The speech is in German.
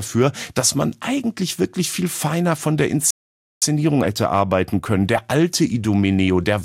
dafür, dafür, dass man eigentlich wirklich viel feiner von der Inszenierung hätte arbeiten können. Der alte Idomeneo, der